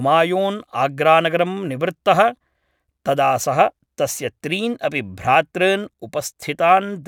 हुमायून् आग्रा नगरं निवृत्तः तदा सः तस्य त्रीन् अपि भ्रातॄन् उपस्थितान्